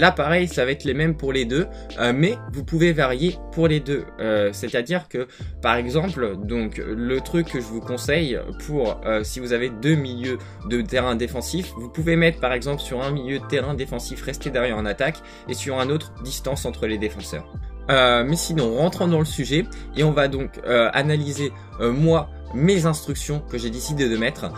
là, pareil, ça va être les mêmes pour les deux, euh, mais vous pouvez varier pour les deux. Euh, c'est-à-dire que, par exemple, donc le truc que je vous conseille pour euh, si vous avez deux milieux de terrain défensif, vous pouvez mettre par exemple sur un milieu de terrain défensif rester derrière en attaque et sur un autre distance entre les défenseurs. mais sinon, rentrons dans le sujet et on va donc analyser moi mes instructions que j'ai décidé de mettre.